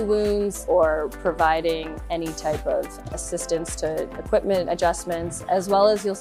wounds or providing any type of assistance to equipment adjustments, as well as you'll